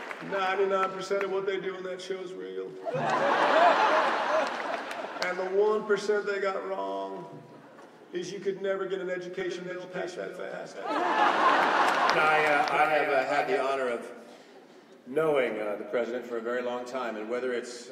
99% of what they do in that show is real. and the 1% they got wrong is you could never get an education bill passed that fast. I, uh, I have uh, had the honor of knowing uh, the president for a very long time, and whether it's